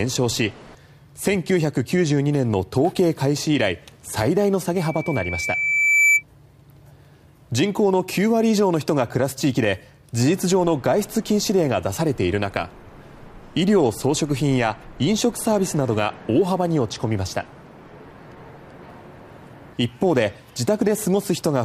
少し1992年の統計開始以来最大の下げ幅となりました。人口の9割以上の人が暮らす地域で事実上の外出禁止令が出されている中医療・装飾品や飲食サービスなどが大幅に落ち込みました一方で自宅で過ごす人が